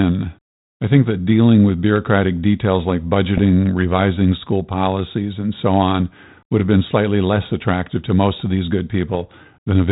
win. I think that dealing with bureaucratic details like budgeting, revising school policies, and so on would have been slightly less attractive to most of these good people than a